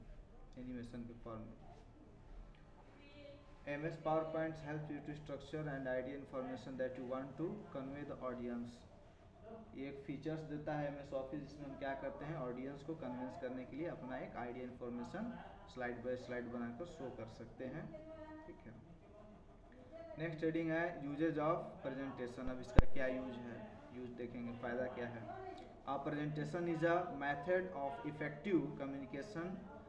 है एनिमेशन के फॉर्म में M S power point help you to structure and idea information that you want to convey the audience ये एक features देता है एम एस ऑफिस जिसमें हम क्या करते हैं ऑडियंस को कन्वेंस करने के लिए अपना एक idea information slide by slide बनाकर शो कर सकते हैं ठीक है नेक्स्ट हेडिंग है यूजेज ऑफ प्रेजेंटेशन अब इसका क्या यूज है यूज देखेंगे फ़ायदा क्या है आ presentation is a method of effective communication